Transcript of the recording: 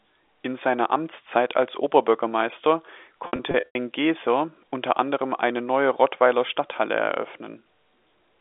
In seiner Amtszeit als Oberbürgermeister konnte Engeser unter anderem eine neue Rottweiler Stadthalle eröffnen.